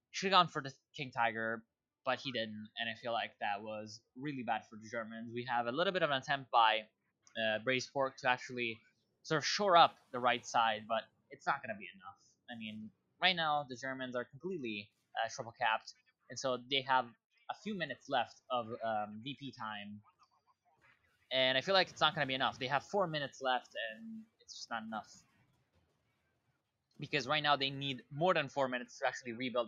Should have gone for the King Tiger, but he didn't, and I feel like that was really bad for the Germans. We have a little bit of an attempt by uh, Braised Pork to actually sort of shore up the right side, but it's not going to be enough. I mean, right now the Germans are completely uh, triple capped, and so they have a few minutes left of um, VP time. And I feel like it's not going to be enough. They have four minutes left, and it's just not enough. Because right now they need more than four minutes to actually rebuild